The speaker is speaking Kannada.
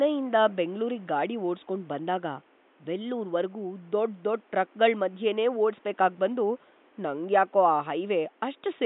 ಚೆನ್ನೈಯಿಂದ ಬೆಂಗ್ಳೂರಿಗ್‌ ಗಾಡಿ ಓಡ್ಸ್ಕೊಂಡ್‌ ಬಂದಾಗ ವೆಲ್ಲೂರ್‌ವರ್ಗೂ ದೊಡ್ ದೊಡ್ ಟ್ರಕ್‌ಗಳ್‌ ಮಧ್ಯೆನೇ ಓಡ್ಸ್‌ಬೇಕಾಗ್ಬಂದು ನಂಗ್ಯಾಕೋ ಆ ಹೈವೇ ಅಷ್ಟ್‌